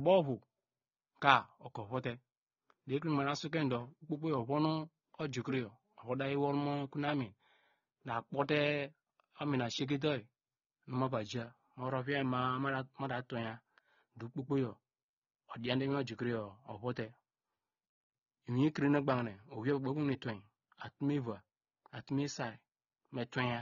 ubuvo ka ukur ovo wote do ekrenu ogbanke asuke do okpo kpo yor ovonu ojukro yor mu viyi wol mu amin do akpote omina asikeyoyi nu mu vaja mu ruviya ma mata tuweya do okpo kpo yo odronte mi wi ojukro yor ovute miiwin ekre nu ogbanke owei ovu kpe owene tuwe atume va atume say mr tuweya